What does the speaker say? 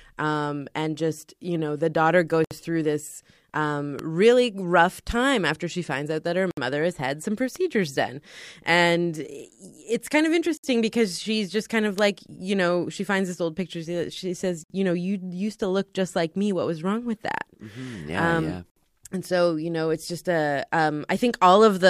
um, and just, you know, the daughter goes through this. Um, really rough time after she finds out that her mother has had some procedures done. And it's kind of interesting because she's just kind of like, you know, she finds this old picture. She says, you know, you used to look just like me. What was wrong with that? Mm-hmm. Yeah, um, yeah and so you know it's just a um, I think all of